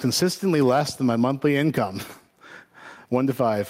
consistently less than my monthly income, one to five.